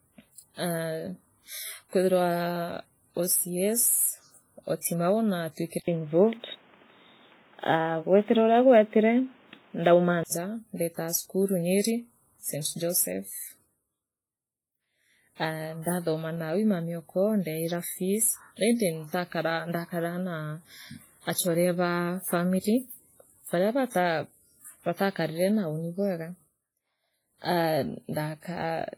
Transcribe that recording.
Aa kwithirwa OCS oo Timau naatwikire involved aa gwetire oria gweetira ndauma njaa ndeta sukuru nyeri St Joseph aa ndathoma nau ii mamiokwa ondiaira fees indi ntakara ndakaraa naa achom baa family baria bataa batakarire naa uni bwega aa ndakaa